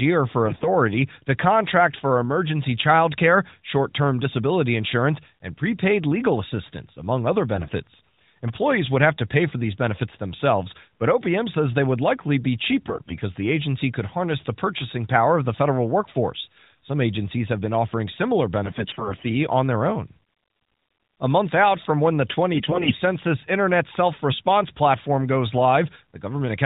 year for authority to contract for emergency child care, short term disability insurance, and prepaid legal assistance, among other benefits. Employees would have to pay for these benefits themselves, but OPM says they would likely be cheaper because the agency could harness the purchasing power of the federal workforce. Some agencies have been offering similar benefits for a fee on their own. A month out from when the 2020 Census Internet Self Response Platform goes live, the Government